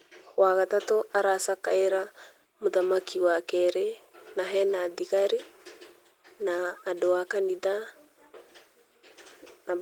wa gatatũ aracakaĩra mũthamaki wa keĩrĩ na hena thigari na andũ a kanitha na